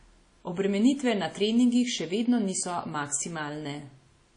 Obremenitve na treningih še vedno niso maksimalne.